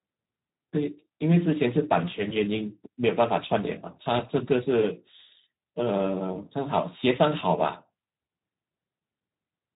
对，因为之前是版权原因没有办法串联嘛，它这个是呃刚好协商好吧，